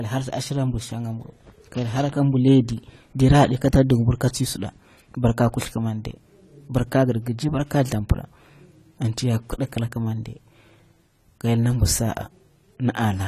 hyel harti ashira mbur shanga bur ka hyel hara kambu liyi di dira hadi kata thumbur ka tsi suda ka barka kuthi kimamde barka girgiji barka thlampiram anti yar kida kila kimande ka Hyel nabu sa'a ni ana